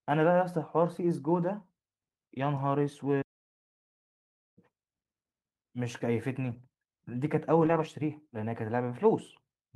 انا بقى يا اسطى حوار سي اس جو ده يا نهار اسوح مش كيفتني دي كانت اول لعبه اشتريها لانها كانت لعبه بفلوس